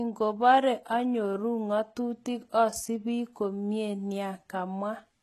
Ikobore onyoru ngotutik, osibi komie nia, kamwa.